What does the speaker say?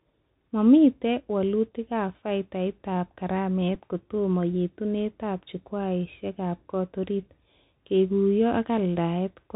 Mamite walutikab faitaitab karamet kotomo yetunetab jukwaishekab kot orit, kekuyo ak aldaet